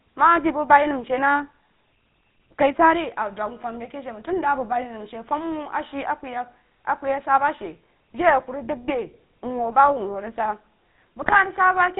ma a de məg bəi məm she na kai sa ri a dəg nfam be ke she məng ri ton da a bəg bəi nəm she na fam wuu a sheí a ku yak a ku ye sa ba she jei a ku rig dəg di nwou ba wum wou rig sa bəg